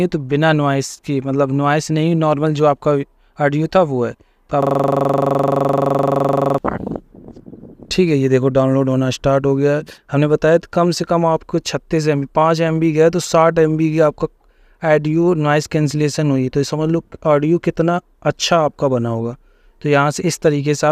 तो बिना नॉइस की मतलब नॉइस नहीं नॉर्मल जो आपका ऑडियो था वो है तो ठीक है ये देखो डाउनलोड होना स्टार्ट हो गया हमने बताया तो कम से कम आपको छत्तीस एम बी पाँच एम बी गया तो साठ एम बी गया आपका ऑडियो नॉइस कैंसिलेशन हुई तो समझ लो ऑडियो कितना अच्छा आपका बना होगा तो यहाँ से इस तरीके से आप